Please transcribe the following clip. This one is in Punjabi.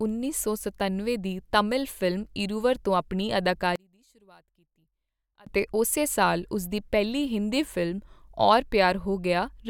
ਉੱਨੀ ਸੋ ਸਤੱਨਵੇਂ ਦੀ ਤਾਮਿਲ ਫ਼ਿਲਮ ਇਰੂਵਰ ਤੋਂ ਆਪਣੀ ਅਦਾਕਾਰੀ ਦੀ ਸ਼ੁਰੂਆਤ ਕੀਤੀ ਅਤੇ ਉਸੇ ਸਾਲ ਉਸ ਦੀ ਪਹਿਲੀ ਹਿੰਦੀ ਫ਼ਿਲਮ ਔਰ ਪਿਆਰ ਹੋ ਗਯਾ ਵਿੱਚ